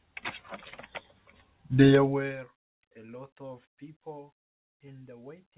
There were a lot of people in the waiting